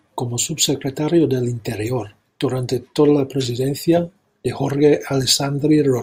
como subsecretario del Interior durante toda la presidencia de Jorge Alessandri